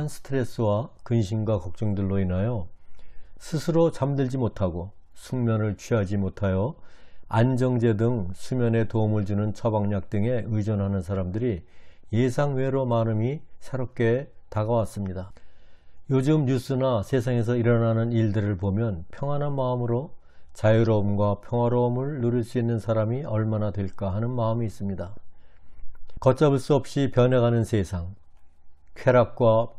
스트레스와 근심과 걱정들로 인하여 스스로 잠들지 못하고 숙면을 취하지 못하여 안정제 등 수면에 도움을 주는 처방약 등에 의존하는 사람들이 예상외로 많음이 새롭게 다가왔습니다. 요즘 뉴스나 세상에서 일어나는 일들을 보면 평안한 마음으로 자유로움과 평화로움을 누릴 수 있는 사람이 얼마나 될까 하는 마음이 있습니다. 걷잡을 수 없이 변해가는 세상, 쾌락과